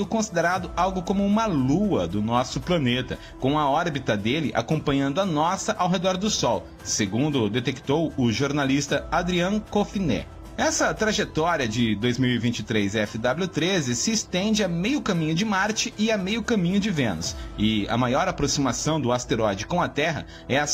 considerado algo como uma lua do nosso planeta, com a órbita dele acompanhando a nossa ao redor do Sol, segundo detectou o jornalista Adrian Coffinet. Essa trajetória de 2023 FW13 se estende a meio caminho de Marte e a meio caminho de Vênus, e a maior aproximação do asteroide com a Terra é a